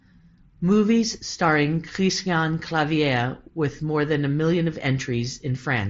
Movies starring Christian Clavier with more than a million of entries in France.